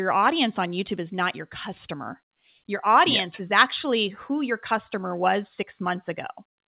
audience on YouTube is not your customer. Your audience yes. is actually who your customer was six months ago.